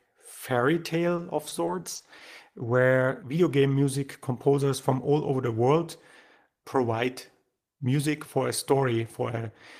fairy tale of sorts, where video game music composers from all over the world provide music for a story, for a